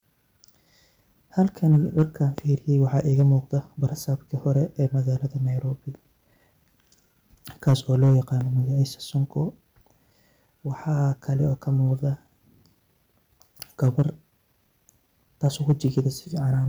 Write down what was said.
Halkani markan firiye waxa igamugda barasabki hore ee magalada Nairobi, kaas oo loyagano mugacisa sonko, waxa kale oo kamugda gawar taas oo wajigeda si fican an